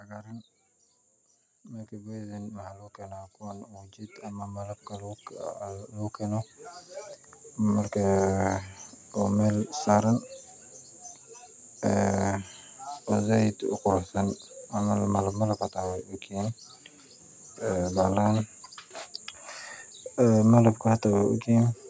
cagaran magabadoyinka wax lagu ganah kuwa ujada ama malbka lagu ganoh, marka oo mal saran aa oo said uu quruxsan camal malmal ay ugyihin, aa malbka way u agyihin,